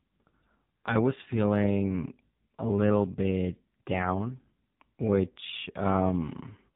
I was feeling a little bit down, which, um,